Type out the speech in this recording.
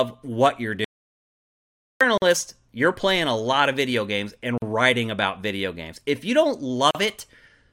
what you're journalist, you're playing a lot of video games and writing about video games. If you don't love it,